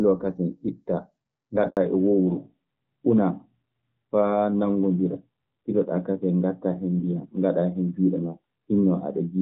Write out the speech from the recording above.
Tiloo kaseŋ itta, ngaɗaa e wowru, unaa faa nangondira. Tiloɗaa kaseŋ ngattaa hen ndiyan, ngaɗaa hen juuɗe maa. Hinno, aɗe